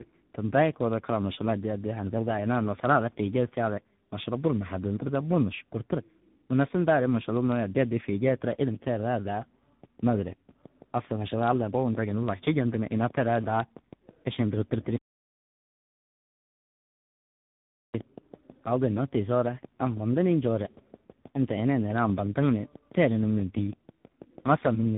tindai koore kira mašalla addii addii hanadirdaa ina ara nasaraa ra fi jeetiraare mašalla buru na hardintirde buru na šukurtir. Ina sudaa re mašalla mura addii addii fi jeetire ilim tee re raa daa naazire assa mašalla Allai baba ndiraa ginna lanci jenti ni ina tee re raa daa iše nduruu tirtirii jiki. Au ginna tiisoore ampandinii ncoore inta ini ai neere ampantiŋ ni feere num na dîi. Masal num na